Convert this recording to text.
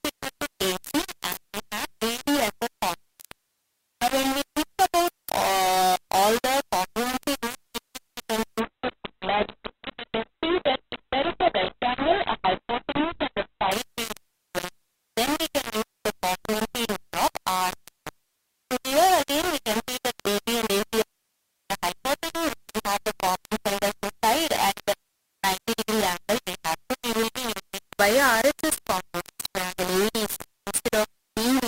equal to AC and we have AD as the common side now when we think about uh, all the congruency rules with which we can prove the similarity, we can see that if there is a right angle, a hypotenuse and a side being equal, then we can use the congruency rule of RHS. So here again we can see that AB and AC the hypotenuse. We have the common side as the side and 90 degree angle we have. So we will be using by RHS congruence triangle ADC. Instead of D we